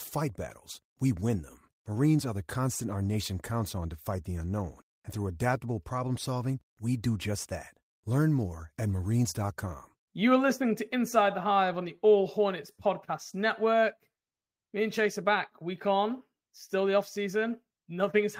fight battles, we win them. Marines are the constant our nation counts on to fight the unknown. And through adaptable problem solving, we do just that. Learn more at marines.com. You are listening to Inside the Hive on the All Hornets Podcast Network. Me and Chase are back week on, still the off season. Nothing has